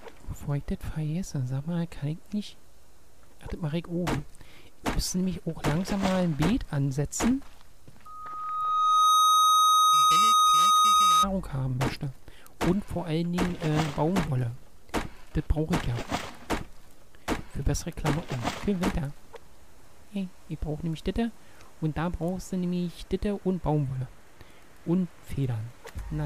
Bevor ich das vergesse, sag mal, kann ich nicht... Ach, das mache ich oben. Ich müsste nämlich auch langsam mal ein Beet ansetzen. Wenn ich pflanzliche Nahrung haben möchte. Und vor allen Dingen äh, Baumwolle. Das brauche ich ja. Für bessere Klamotten. Für Winter. Hey, ich brauche nämlich Ditte. Und da brauchst du nämlich Ditte und Baumwolle. Und Federn. Na